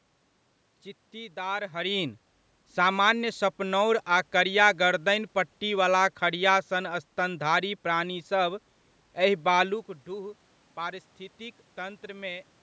चित्तीदार हरिण, सामान्य सपनौर आ करिआ गर्दनि पट्टीवला खढ़िआ सन स्तनधारी प्राणीसभ एहि बालुक ढूह पारिस्थितिक तन्त्रमे